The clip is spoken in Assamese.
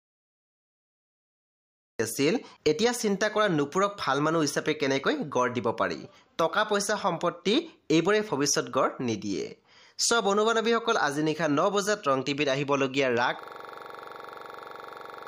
আছিল এতিয়া চিন্তা কৰা নুপুৰক ভাল মানুহ হিচাপে কেনেকৈ গঢ় দিব পাৰি টকা পইচা সম্পত্তি এইবোৰে ভৱিষ্যত গঢ় নিদিয়ে সব বনু বান্ধৱীসকল আজি নিশা ন বজাত ৰং টিভিত আহিবলগীয়া ৰাগ